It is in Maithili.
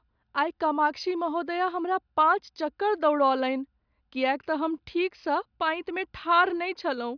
आइ कामाक्षी महोदया हमरा पाँच चक्कर दौड़ौलनि किएक तँ हम ठीकसँ पाँतिमे ठाढ़ नहि छलहुँ।